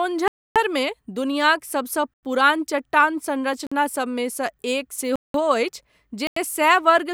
क्योञ्झरमे दुनियाक सबसँ पुरान चट्टान संरचना सबमे सँ एक सेहो अछि जे सए वर्ग